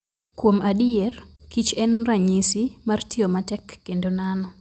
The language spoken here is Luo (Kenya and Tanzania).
Kuom adier, kich en ranyisi mar tiyo matek kendo nano.